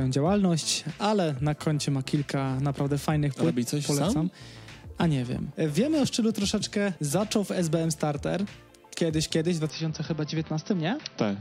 działalność, ale na koncie ma kilka naprawdę fajnych płyt. Robi coś Polecam. Sam? A nie wiem. E, wiemy o Szczylu troszeczkę. Zaczął w SBM Starter kiedyś, kiedyś, w 2019, nie? Tak,